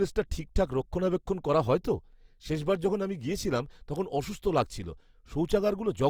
এক্সপ্রেসটা ঠিকঠাক রক্ষণাবেক্ষণ করা হয় তো? শেষবার যখন আমি গিয়েছিলাম তখন অসুস্থ লাগছিলো। শৌচাগারগুলো